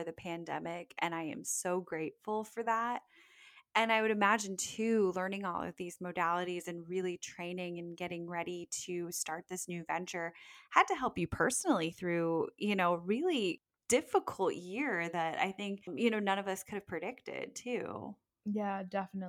the pandemic. And I am so grateful for that. And I would imagine too, learning all of these modalities and really training and getting ready to start this new venture had to help you personally through, you know, really difficult year that I think, you know, none of us could have predicted too. Yeah, definitely.